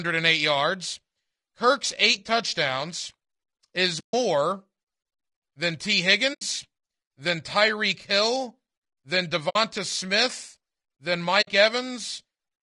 yards. Kirk's eight touchdowns is more than Tee Higgins, than Tyreek Hill, than DeVonta Smith, than Mike Evans,